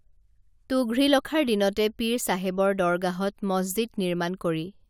তুঘ্ৰীলখাৰ দিনতে পীৰ চাহেবৰ দৰগাহত মছজিদ নিৰ্মাণ কৰি